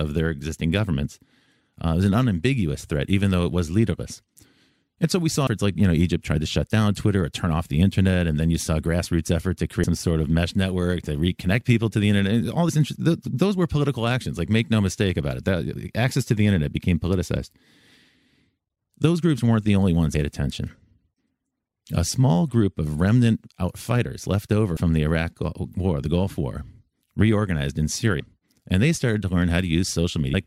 of their existing governments. Uh, it was an unambiguous threat, even though it was leaderless. And so we saw efforts like, you know, Egypt tried to shut down Twitter or turn off the internet. And then you saw grassroots effort to create some sort of mesh network to reconnect people to the internet. All these, th- those were political actions. Like, make no mistake about it. That, access to the internet became politicized. Those groups weren't the only ones paid attention. A small group of remnant out fighters left over from the Iraq War, the Gulf War, reorganized in Syria and they started to learn how to use social media like